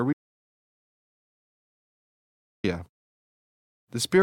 we Caesarea. The Spirit